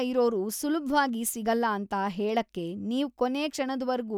ಇರೋರು ಸುಲ್ಭವಾಗ್‌ ಸಿಗಲ್ಲ ಅಂತ ಹೇಳಕ್ಕೆ ನೀವ್‌ ಕೊನೇ ಕ್ಷಣದ್ವರ್ಗೂ